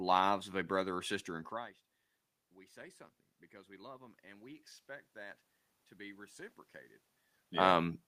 lives of a brother or sister in Christ, we say something because we love them and we expect that to be reciprocated. Yeah. Um,